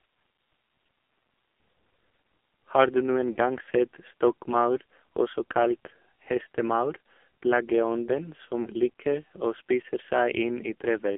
Har du noen gang sett stokkmaur, også kalt hestemaur, plageånden som liker å spise seg inn i treverket?